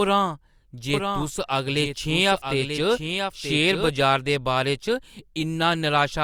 आं जे तुस अगले छें हफ्तें च शेयर बजार दे बारे च इन्ना